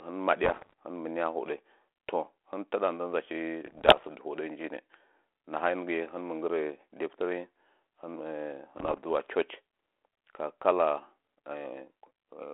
hɨn mɨ madya hɨn mɨ mɨnia ahoɗə toh hɨn taɗa ndɨ nzachi da'as dɨ hoɗə njinə nahan giye hmɨm nggirə deltərəi hɨna dzu a church ka kala